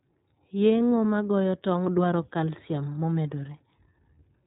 Yeng'o magoyo tong' dwaro calcium momedore.